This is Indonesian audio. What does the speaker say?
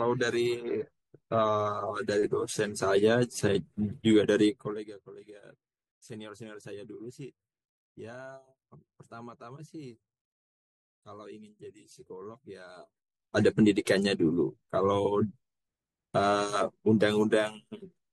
dari eh, dari dosen saya, saya juga dari kolega-kolega senior-senior saya dulu sih, ya pertama-tama sih kalau ingin jadi psikolog ya ada pendidikannya dulu. Kalau eh, undang-undang